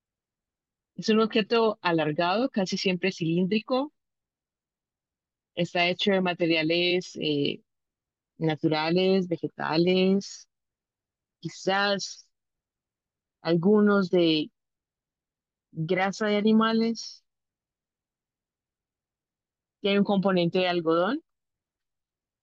Es un objeto alargado, casi siempre cilíndrico. Está hecho de materiales eh, naturales, vegetales, quizás algunos de grasa de animales, tiene un componente de algodón,